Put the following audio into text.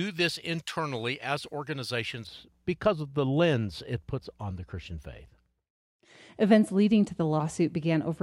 this internally as organizations because of the lens it puts on the Christian faith. Events leading to the lawsuit began over